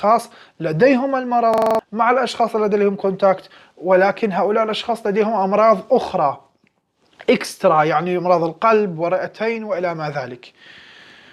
لديهم المرض مع الأشخاص الذين لديهم كونتاكت ولكن هؤلاء الأشخاص لديهم أمراض أخرى إكسترا يعني أمراض القلب ورئتين وإلى ما ذلك